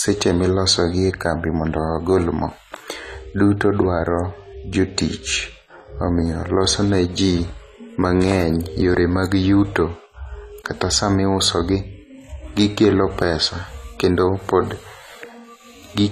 seche miloso gie kambi mondo ogol moo duto dwaro jotich omiyo loso ne jii mang'eny yore mag yuto kata saa miuso gi gikelo pesa kendo pod